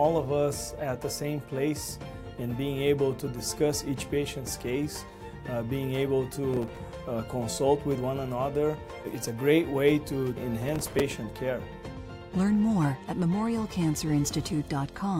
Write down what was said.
all of us at the same place and being able to discuss each patient's case, uh, being able to uh, consult with one another, it's a great way to enhance patient care. Learn more at memorialcancerinstitute.com